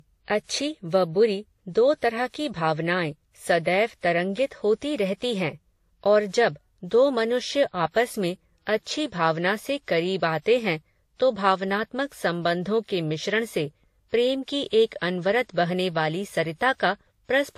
अच्छी, व बुरी, दो तरह की भावनाएं, सदैव तरंगित होती रहती हैं, और जब, दो मनुष्य आपस में, अच्छी भावना से करीब आते हैं, तो भावनात्मक सबंधों के मिश्रण से, प्रेम की एक अनवरत बहने वाली सरिता का,